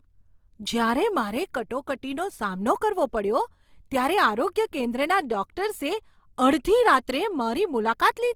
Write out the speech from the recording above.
જ્યારે મારે કટોકટીનો સામનો કરવો પડ્યો ત્યારે આરોગ્ય કેન્દ્રના ડોકટર્સે અડધી રાત્રે મારી મુલાકાત